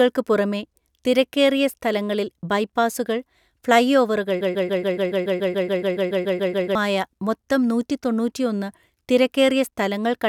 പുറമെ തിരക്കേറിയ സ്ഥലങ്ങളില്‍ ബൈപാസ്സുകള്‍, ഫ്ളൈഓവറുകള്‍, ആവശ്യമായ മൊത്തം നൂറ്റിതൊണ്ണൂറ്റിഒന്ന് തിരക്കേറിയസ്ഥലങ്ങള്‍